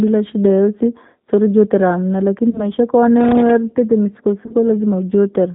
bila shida yoosi, siurijutila hamna lakini maisha kone yatile misukosuko lazima ujutele.